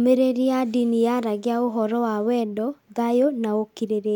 Ndũmĩrĩri ya ndini yaragia ũhoro wa wendo, thayũ, na ũkirĩrĩria.